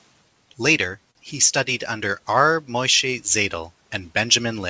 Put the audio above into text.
Later, he studied under R. Moshe Zeidel and Benjamin